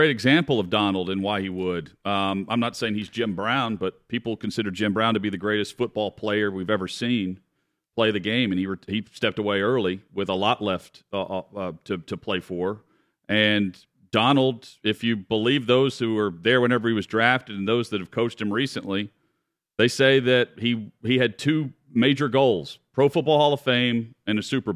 great example of Donald and why he would. Um, I'm not saying he's Jim Brown, but people consider Jim Brown to be the greatest football player we've ever seen play the game, and he re- he stepped away early with a lot left uh, uh, uh to to play for. And Donald, if you believe those who were there whenever he was drafted and those that have coached him recently, they say that he he had two major goals: Pro Football Hall of Fame and a Super